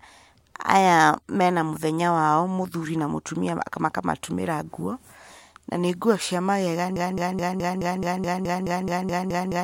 aya mena mũthenya wao mũthuri na mũtumia makamatumĩra nguo, na nĩnguo cia magegania,